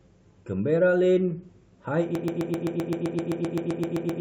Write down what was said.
Canberra Lane Hai Inn